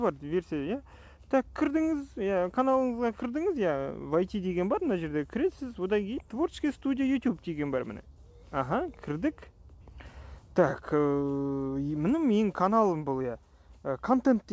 бар версия иә так кірдіңіз иә каналыңызға кірдіңіз иә войти деген бар мына жерде кіресіз одан кейін творческий студия youtube деген бар міне аха кірдік так э, міне менің каналым бұл иә контент